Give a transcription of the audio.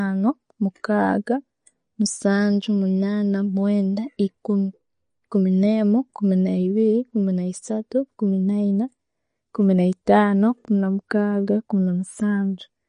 mukaga, musanju, munana mwenda ekumi, ekumi ne'mu, ekumi ne'biri ekumi naisatu, ekumi naina, ekumi naitano, ekumi namukaga, ekumi namusanju,